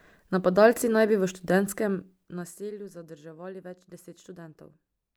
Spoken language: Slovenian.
Napadalci naj bi v študentskem naselju zadrževali več deset študentov.